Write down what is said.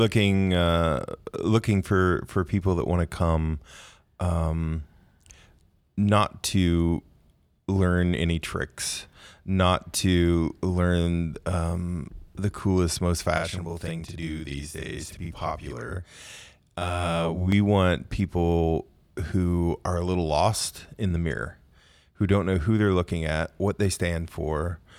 looking uh, looking for for people that want to come, um, not to learn any tricks, not to learn um, the coolest, most fashionable thing to do these days to be popular. Uh, we want people who are a little lost in the mirror, who don't know who they're looking at, what they stand for,